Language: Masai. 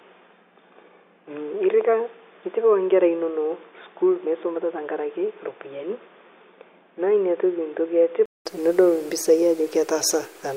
irika itipika nkera inono skul tenkaraki ropiyani naa niatoki ntoki etipat nidol mpisai ajo ketaasa tana